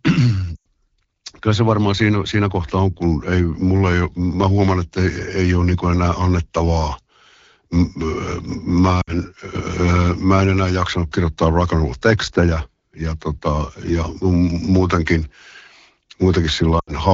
kyllä se varmaan siinä, siinä kohtaa on, kun ei, mulla ei, mä huomaan, että ei, ei ole niin enää annettavaa. Mä en, eh, mä en enää jaksanut kirjoittaa rock and roll tekstejä ja, tota, ja muutenkin, muutenkin sillä